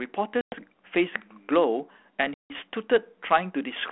reporter's face glow and stuttered trying to describe